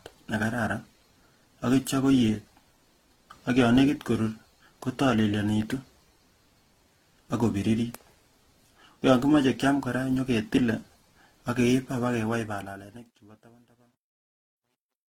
nekararan akityo koiyee ak yoon nekit korur kotolelionitu akobiririt, koyon kimoche kiam kora inyoketile akeiib abakewai balalenik chumbo tabantaban akityo